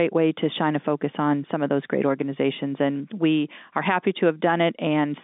way to shine a focus on some of those great organizations and we are happy to have done it and